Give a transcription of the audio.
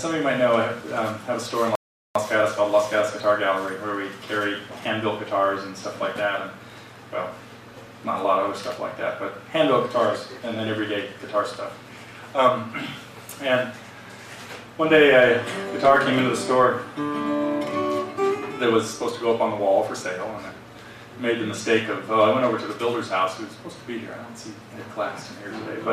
some of you might know, I have, um, have a store in Las Vegas called Las Vegas Guitar Gallery where we carry hand-built guitars and stuff like that. And, well, not a lot of other stuff like that, but hand-built guitars and then everyday guitar stuff. Um, and one day a guitar came into the store that was supposed to go up on the wall for sale, and made the mistake of, oh, I went over to the builder's house He was supposed to be here. I don't see Ed Claxton here today.